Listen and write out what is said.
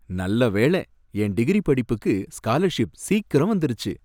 நல்ல வேள, என் டிகிரி படிப்புக்கு ஸ்காலர்ஷிப் சீக்கிரம் வந்துருச்சு.